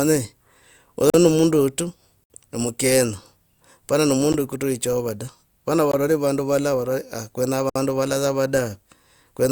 vamanye oyu no mundu wetu, nomukenya pana nomundu kutura echovwe tawe pana valore avandu valala vavore aah. Kwenya vandu valala dahe, kwenya